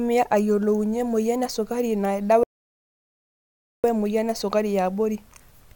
aayiolounye emoyian esukari naida wemoyian esukari yaabori.